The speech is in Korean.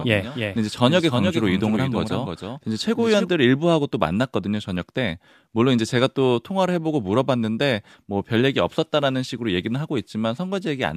예. 근데 이제 저녁에 광주로 이동을 한 거죠. 이제 최고위원들 일부하고 또 만났거든요 저녁 때 물론 이제 제가 또 통화를 해보고 물어봤는데 뭐 별 얘기 없었다라는 식으로 얘기는 하고 있지만 선거제 얘기 안